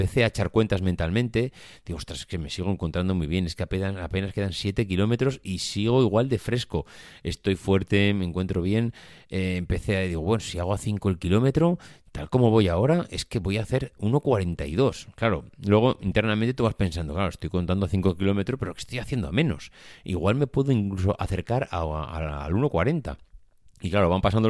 empecé a echar cuentas mentalmente, digo, ostras, es que me sigo encontrando muy bien, es que apenas, quedan 7 kilómetros y sigo igual de fresco, estoy fuerte, me encuentro bien, eh, empecé a, digo, bueno, si hago a 5 el kilómetro, tal como voy ahora, es que voy a hacer 1,42. Claro, luego internamente tú vas pensando, claro, estoy contando 5 kilómetros, pero que estoy haciendo a menos. Igual me puedo incluso acercar al 1,40. Y claro, van pasando